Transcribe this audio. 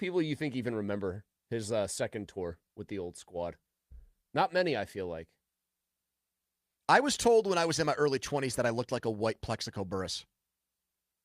people do you think even remember his uh, second tour with the old squad? Not many, I feel like. I was told when I was in my early 20s that I looked like a white Plaxico Burress.